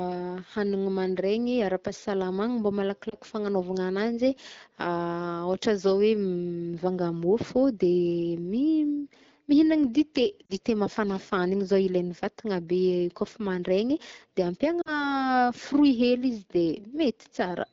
Hagnigny mandraigny, ara-pahasalamagna mbô malakilaky fagnagnaovagna agnajy e, ôhatra zô hoe, m- mivanga mofo, mi- mihinan dite. Dite mafanafagna igny zao ilaign'ny vatagna be kôf mandreigny, de ampiagna fruit hely izy de mety tsara.